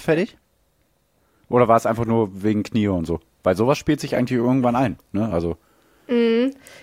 fertig? Oder war es einfach nur wegen Knie und so? Weil sowas spielt sich eigentlich irgendwann ein, ne? Also. Mhm.